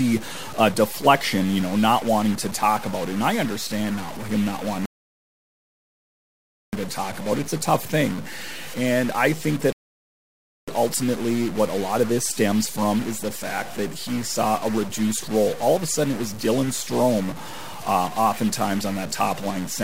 uh, deflection, you know, not wanting to talk about it. And I understand not him not wanting to talk about it. It's a tough thing. And I think that ultimately, what a lot of this stems from is the fact that he saw a reduced role. All of a sudden, it was Dylan Strome, uh, oftentimes on that top line